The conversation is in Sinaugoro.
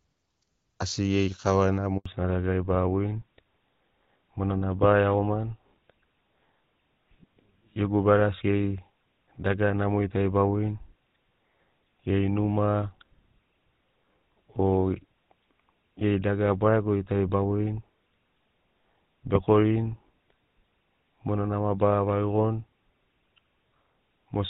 asi geri kavana mogesina dagarari ba voini monana baga iagomani gegu bradas geri dagara namori tari ba voini geri numa o geri dagara baregori tari ba voini bekorini monana ma ba varigoni